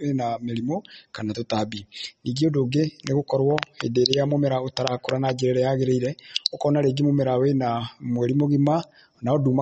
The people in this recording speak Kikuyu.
mĩrimũ, kana tũtambi. Ningĩ ũndũ ũngĩ nĩ gũkorwo hĩndĩ ĩrĩa mũmera ũtarakũra na njĩra ĩrĩa yagĩrĩire, ũkona rĩngĩ mũmera wĩna mweri mũgima, no ndumaga